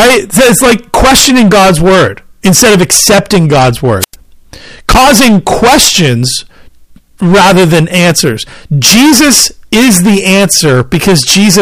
right. So it's like questioning God's word instead of accepting God's word, causing questions rather than answers. Jesus is the answer because Jesus